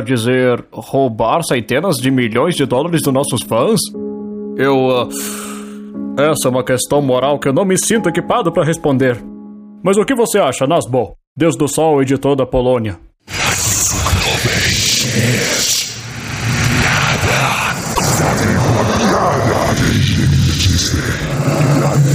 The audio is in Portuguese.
dizer, roubar centenas de milhões de dólares dos nossos fãs? Eu. Uh... Essa é uma questão moral que eu não me sinto equipado para responder. Mas o que você acha, Nasbo? Deus do Sol, e toda a Polônia. Nada.